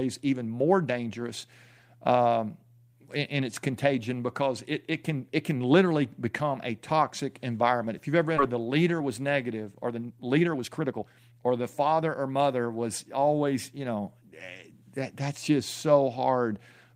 ways, even more dangerous um, in its contagion because it, it can it can literally become a toxic environment. If you've ever where the leader was negative or the leader was critical or the father or mother was always, you know, that that's just so hard